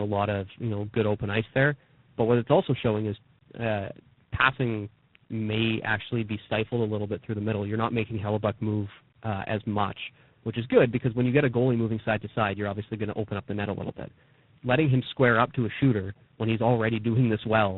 a lot of you know good open ice there. But what it's also showing is uh, passing may actually be stifled a little bit through the middle. You're not making Hellebuyck move uh, as much, which is good because when you get a goalie moving side to side, you're obviously going to open up the net a little bit letting him square up to a shooter when he's already doing this well